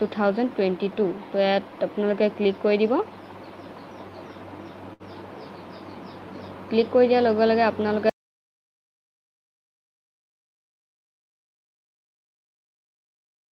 two thousand twenty two তো ইয়াত আপোনালোকে ক্লিক কৰি দিব ক্লিক কৰি দিয়াৰ লগে লগে আপোনালোকে